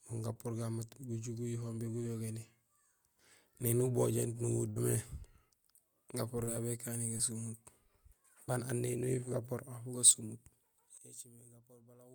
no gapoor gagu mat guju guyuho imbi guyogéni. Néni ubojénut nuwu do mé, gapoor gagu békani gasomut baan aan néni uyiif gapoor aw bu gasomut. Yo écimé gapoor bala uwu go